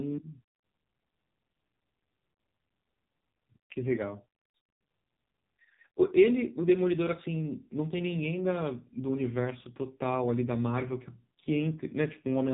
Hum. Que legal. O- Ele, o Demolidor, assim, não tem ninguém da, do universo total ali da Marvel que, que entre, né? Tipo um